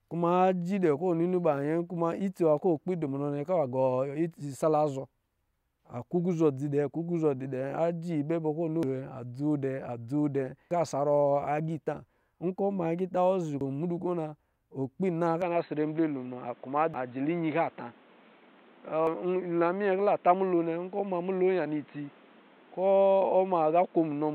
Kuma aji dɛ kɔ̄ nini ba yɛ, ku itsi nwa kɔ̄ a dɔ̄ munɔ nnɛ ka je sala azɔ aku kuzɔ dzi dɛɛ aku kuzɔ dzi dɛɛ. Aji bɛ bɔ kɔ̄ noo adzo dɛ adzo dɛ ka sarɔ agita nkɔ̄ ma agita wɔ zi zo mudud kɔ̄ na okpi na ka ba sere nble lo munɔ kuma adzi a jili iyi ka ta, ɔ la minyɛ ki la ta mulo nnɛ nkɔ̄ ma mulo yana itsi, kɔ̄ ɔ ma agá ko munɔ